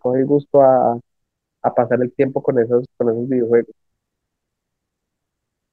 coge el gusto a, a pasar el tiempo con esos, con esos videojuegos.